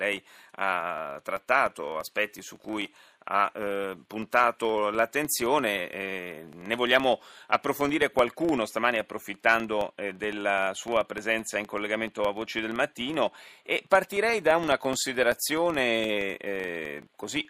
lei ha trattato, aspetti su cui ha eh, puntato l'attenzione. Eh, ne vogliamo approfondire qualcuno stamani approfittando eh, della sua presenza in collegamento a Voci del Mattino e partirei da una considerazione eh, così